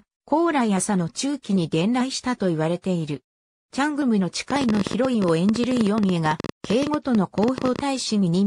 高麗朝の中期に伝来したと言われている。チャングムの誓いのヒロインを演じるイオンエが、敬語との広報大使に任